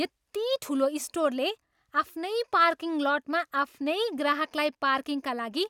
यति ठुलो स्टोरले आफ्नै पार्किङ लटमा आफ्नै ग्राहकलाई पार्किङका लागि